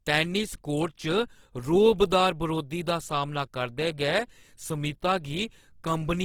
tennis court च रोह्‌बदार बरोधी दा सामना करदे गै स्मिता गी कंबनी